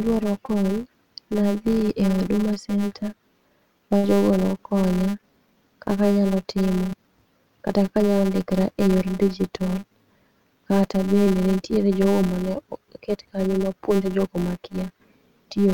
adwaro kony, nadhi e huduma centre, ma jogo nokonya kaka anyalo timo. Kata kaka anyalo ndikora e yor dijitol, kata bende ne nitiere jogo mano ket kanyo ma puonjo jogo ma kia tiyo